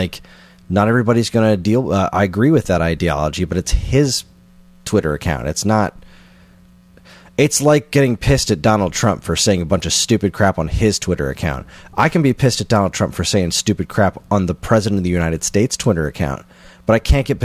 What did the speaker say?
like, not everybody's going to deal. Uh, I agree with that ideology, but it's his Twitter account. It's not it's like getting pissed at Donald Trump for saying a bunch of stupid crap on his Twitter account. I can be pissed at Donald Trump for saying stupid crap on the President of the United States Twitter account, but I can't get